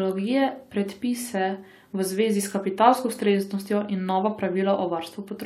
tehnologije, predpise v zvezi s kapitalsko ustreznostjo in nova pravila o varstvu